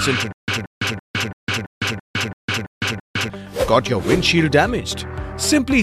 introduces Got your windshield damaged? Simply